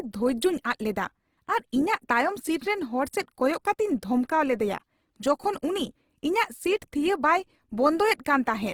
ᱫᱷᱳᱨᱡᱚᱧ ᱟᱫ ᱞᱮᱫᱟ ᱟᱨ ᱤᱧᱟᱹᱜ ᱛᱟᱭᱚᱢ ᱥᱤᱴ ᱨᱮᱱ ᱦᱚᱲ ᱥᱮᱫ ᱠᱚᱭᱚᱜ ᱠᱟᱛᱮᱧ ᱫᱷᱚᱢᱠᱟᱣ ᱞᱮᱫᱭᱟ ᱡᱚᱠᱷᱚᱱ ᱩᱱᱤ ᱤᱧᱟᱹᱜ ᱥᱤᱴ ᱛᱷᱤᱭᱟᱹ ᱵᱟᱭ ᱵᱚᱱᱫᱯᱚᱭ ᱮᱫ ᱠᱟᱱ ᱛᱟᱦᱮᱸᱫ